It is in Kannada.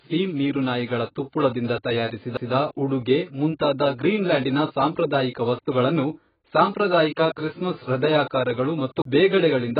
ಸೀಲ್ ನೀರುನಾಯಿಗಳ ತುಪ್ಪುಳದಿಂದ ತಯಾರಿಸಿದ ಉಡುಗೆ ಮುಂತಾದ ಗ್ರೀನ್ಲ್ಯಾಂಡಿನ ಸಾಂಪ್ರದಾಯಿಕ ವಸ್ತುಗಳನ್ನು ಸಾಂಪ್ರದಾಯಿಕ ಕ್ರಿಸ್ಮಸ್ ಹೃದಯಾಕಾರಗಳು ಮತ್ತು ಬೇಗಡೆಗಳಿಂದ